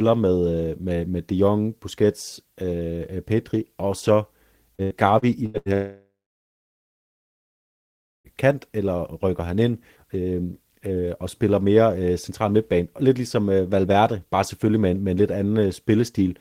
med, øh, med, med De Jong, Busquets, øh, øh, Pedri, og så øh, Gavi i den her, kant, eller rykker han ind øh, øh, og spiller mere øh, central midtbane. lidt ligesom øh, Valverde, bare selvfølgelig med, med en lidt anden øh, spillestil,